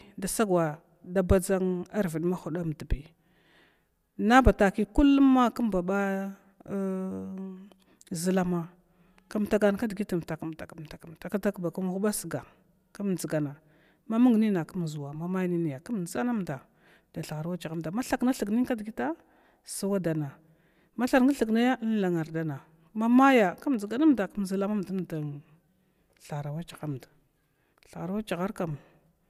da sagawa a taki badʒarvimahudambi naba taki kuluma kumba ʒulama kmtagan kdgi umtak umtak umtak bakum hubasga kmdʒgana mamug nina kumʒuwa mamya kmdʒanamda ma thaknathig nin kdgit swadana mathankna thugnaya inlannardana mamaya kmdʒgananada km ʒlamamda dthuharawakyah amd thuhara wakyaharkam